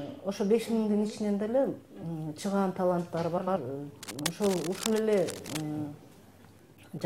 ошо беш миңдин ичинен деле чыгаан таланттар бар ошол ушул эле